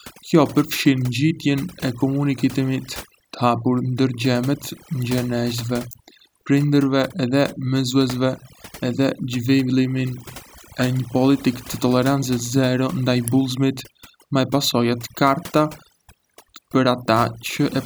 Kjo përfshin nxitjen e komunikimit të hapur ndërmjet nxënësve, prindërve edhe mësuesve edhe zhvillimin e një politike të tolerancës zero ndaj bullizmit, me pasoja të qarta për ata çë e